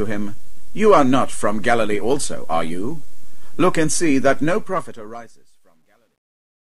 to him, You are not from Galilee also, are you? Look and see that no prophet arises from Galilee.